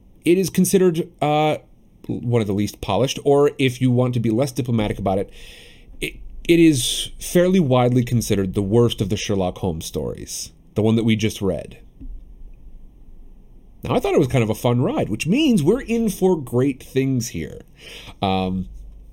it is considered uh, one of the least polished. Or if you want to be less diplomatic about it, it is fairly widely considered the worst of the Sherlock Holmes stories, the one that we just read. Now, I thought it was kind of a fun ride, which means we're in for great things here. Um,